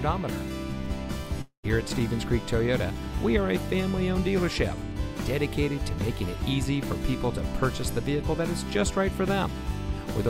odometer. Here at Stevens Creek Toyota, we are a family owned dealership dedicated to making it easy for people to purchase the vehicle that is just right for them. With